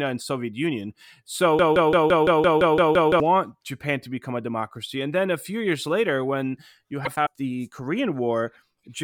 and Soviet Union. So want Japan to become a democracy. And then a few years later, when you have the Korean War,